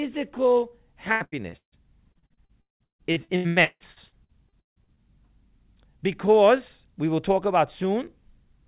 physical happiness is immense. Because, we will talk about soon,